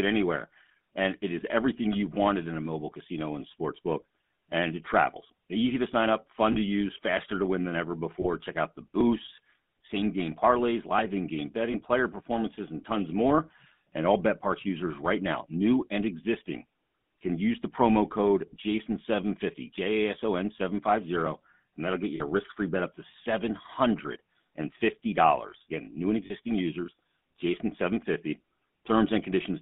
it anywhere. And it is everything you've wanted in a mobile casino and sports book. And it travels. Easy to sign up, fun to use, faster to win than ever before. Check out the boosts, same game parlays, live in game betting, player performances, and tons more. And all BetParx users right now, new and existing, can use the promo code JASON750, J A S O N 750, and that'll get you a risk free bet up to $750. Again, new and existing users, Jason750. Terms and conditions